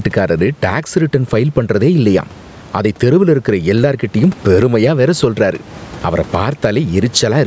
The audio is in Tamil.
வீட்டுக்காரரு டாக்ஸ் ரிட்டர்ன் ஃபைல் பண்றதே இல்லயாம், அதை தெருவுல இருக்குற எல்லார்கிட்டயும் பெருமையா வேற சொல்லுறாரு. அவர பார்த்தாலே எரிச்சலா